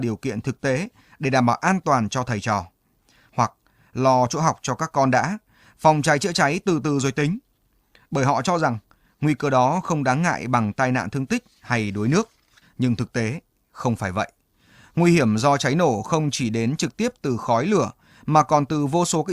điều kiện thực tế để đảm bảo an toàn cho thầy trò. Hoặc lo chỗ học cho các con đã, phòng cháy chữa cháy từ từ rồi tính. Bởi họ cho rằng nguy cơ đó không đáng ngại bằng tai nạn thương tích hay đuối nước. Nhưng thực tế không phải vậy. Nguy hiểm do cháy nổ không chỉ đến trực tiếp từ khói lửa mà còn từ vô số các